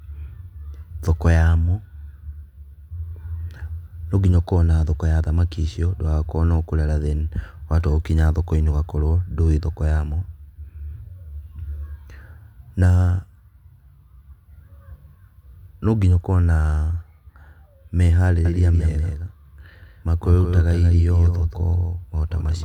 thoko ya mo no nginya ũkorwo na thoko ya thamaki icio ndũgagĩkorwo no kũrera then watua gũkinya thoko-inĩ ũgakorwo ndũĩ thoko yamo . Na no nginya ũkorwo na meharĩrĩria mega, makũrĩa ũrĩrutaga irio thoko maũndũ ta macio.